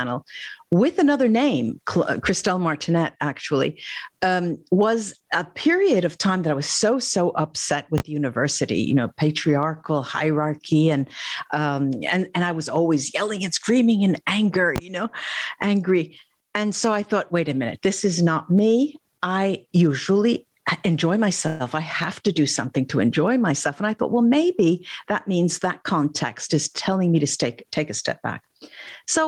channel with another name, uh, Christelle Martinette, actually, um, was a period of time that I was so, so upset with university, you know, patriarchal hierarchy. And, um, and, and I was always yelling and screaming in anger, you know, angry. And so I thought, wait a minute, this is not me. I usually uh, enjoy myself. I have to do something to enjoy myself. And I thought, well, maybe that means that context is telling me to take, take a step back. So